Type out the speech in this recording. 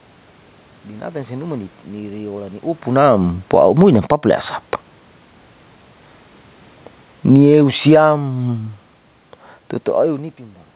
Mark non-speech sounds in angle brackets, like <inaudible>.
binatan numan ni reola ni upunam po a'u muina papule hasapa, <hesitation> nieu siam tutu inipin baru